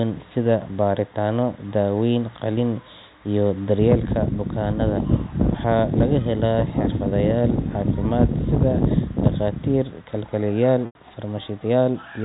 sida baaritaanno, daaweyn, qalliin iyo daryeelka bukaanada. Waxaa laga helaa xirfadlayaal caafimaad sida dhakhaatiir, kalkaaliyayaal, farmashiistayaal